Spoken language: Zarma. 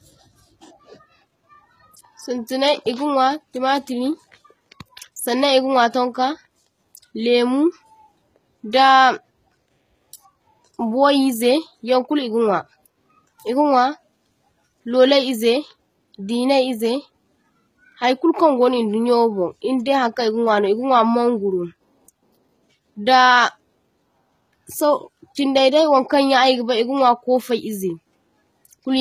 toh Sintinai iga nwa tamatiri, saŋnaŋ iga nwa tunka, lemu, daa boyi ze yaŋ kulu iga nwa, iga nwa lolai ize, dinai ize, hai kulu kaŋ gono idunyo wo bun indai haŋkaŋ iga nwano, iga nwa munguro, daa so chidai dai waŋkaŋ yaŋ aiga bai iga nwa kofai ize, kulyaŋ